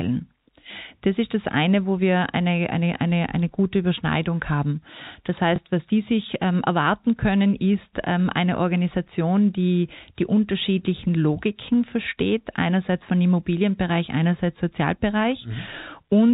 stellen. Das ist das eine, wo wir eine, eine, eine, eine gute Überschneidung haben. Das heißt, was die sich ähm, erwarten können, ist ähm, eine Organisation, die die unterschiedlichen Logiken versteht, einerseits von Immobilienbereich, einerseits Sozialbereich. Mhm und